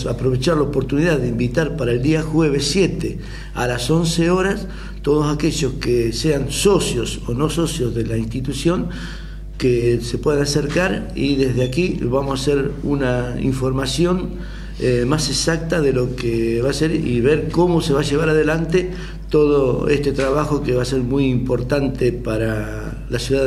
aprovechar la oportunidad de invitar para el día jueves 7 a las 11 horas todos aquellos que sean socios o no socios de la institución que se puedan acercar y desde aquí vamos a hacer una información eh, más exacta de lo que va a ser y ver cómo se va a llevar adelante todo este trabajo que va a ser muy importante para la ciudad